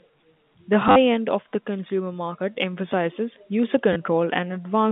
The high end of the consumer market emphasizes user control and advanced